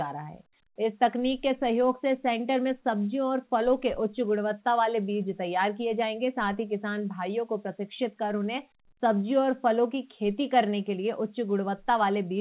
जा रहा है इस तकनीक के सहयोग से सेंटर में सब्जियों और फलों के उच्च गुणवत्ता वाले बीज तैयार किए जाएंगे साथ ही किसान भाइयों को प्रशिक्षित कर उन्हें सब्जियों और फलों की खेती करने के लिए उच्च गुणवत्ता वाले